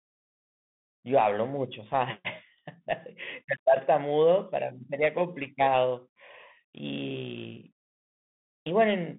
yo hablo mucho, ¿sabes? Ser Tartamudo para mí sería complicado. Y, y bueno, en